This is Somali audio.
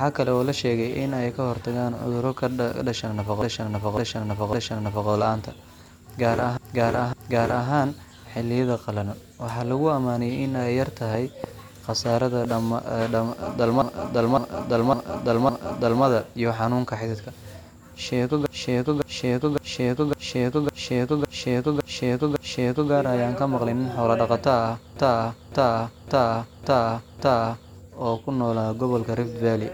kale oo la sheegay in ay ka hortagaan cudurro ka dhasha nafaqo la’aanta, gaar ahaan xilliyada qalalan. Waxaa lagu ammaanay in ay yartahay khasaarada dhalmada iyo xanuunnada xididka. Sheeko gaar ah ayaan maqlay, nin xoolo dhaqato ah oo ku noolaa gobolka Rift Valley